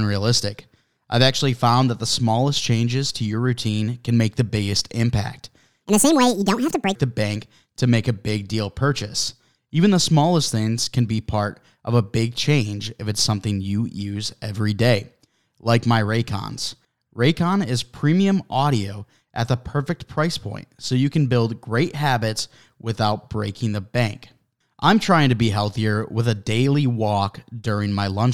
unrealistic. I've actually found that the smallest changes to your routine can make the biggest impact. In the same way, you don't have to break the bank to make a big deal purchase. Even the smallest things can be part of a big change if it's something you use every day, like my Raycons. Raycon is premium audio at the perfect price point, so you can build great habits without breaking the bank. I'm trying to be healthier with a daily walk during my lunch